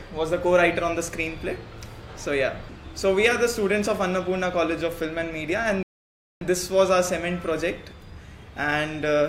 was the co writer on the screenplay. So, yeah, so we are the students of Annapurna College of Film and Media and this was our cement project and uh,